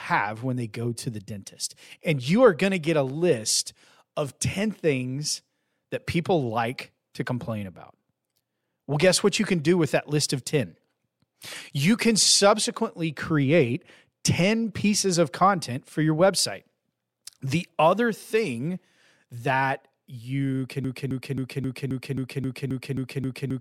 have when they go to the dentist. And you are going to get a list of 10 things that people like to complain about. Well, guess what you can do with that list of 10? You can subsequently create 10 pieces of content for your website. The other thing that you can spur